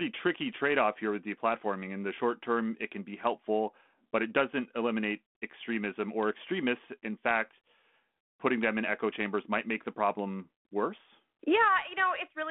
tricky trade off here with deplatforming. In the short term, it can be helpful, but it doesn't eliminate extremism or extremists. In fact, putting them in echo chambers might make the problem worse. Yeah, you know, it's really